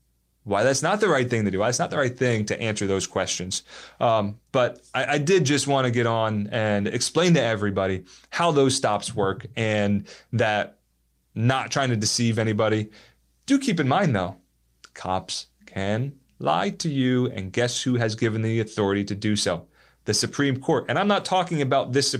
why that's not the right thing to do. Why it's not the right thing to answer those questions. Um, but I, I, did just want to get on and explain to everybody how those stops work and that not trying to deceive anybody. Do keep in mind though, cops can lie to you, and guess who has given the authority to do so? The Supreme Court. And I'm not talking about this